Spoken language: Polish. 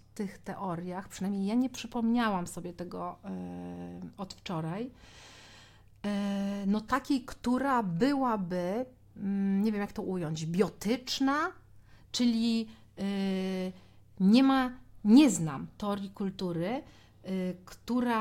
tych teoriach, przynajmniej ja nie przypomniałam sobie tego y, od wczoraj, E, no takiej, która byłaby, mm, nie wiem jak to ująć, biotyczna, czyli y, nie ma, nie znam teorii kultury, y, która